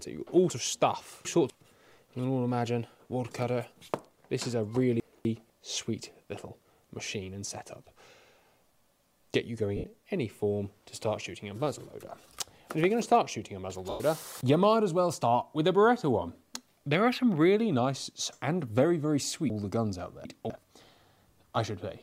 You've got all sorts of stuff. You can all imagine, wad cutter. This is a really sweet little machine and setup get you going in any form to start shooting a muzzleloader. And if you're going to start shooting a muzzleloader, you might as well start with a Beretta one. There are some really nice and very, very sweet older guns out there, I should say,